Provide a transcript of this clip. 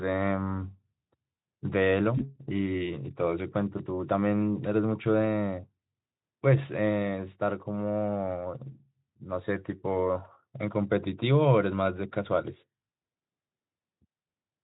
de, mm, de elo y, y todo ese cuento. Tú también eres mucho de pues eh, estar como, no sé, tipo en competitivo o eres más de casuales.